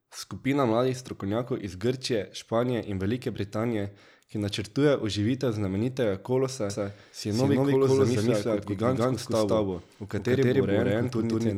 Skupina mladih strokovnjakov iz Grčije, Španije in Velike Britanije, ki načrtuje oživitev znamenitega kolosa, si je novi kolos zamislila kot gigantsko stavbo, v kateri bo urejen kulturni